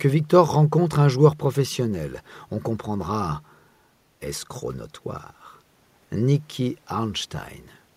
que Victor rencontre un joueur professionnel. On comprendra escroc notoire, Nicky Arnstein.